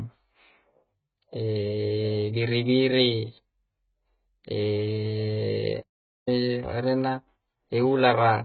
biri-biri, injo arenna? Eulara,